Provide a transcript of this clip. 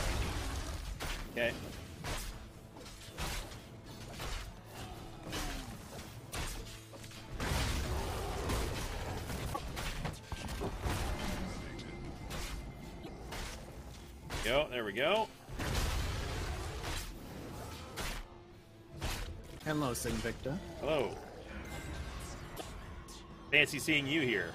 Okay. Go, there we go. Hello, Sinvicta. Hello. Fancy seeing you here.